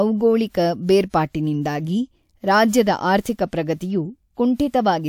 ಭೌಗೋಳಿಕ ಬೇರ್ಪಾಟಿನಿಂದಾಗಿ, ರಾಜ್ಯದ ಆರ್ಥಿಕ ಪ್ರಗತಿಯು ಕುಂಠಿತವಾಗಿದೆ.